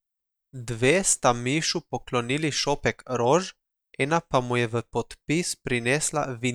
Dve sta Mišu poklonili šopek rož, ena pa mu je v podpis prinesla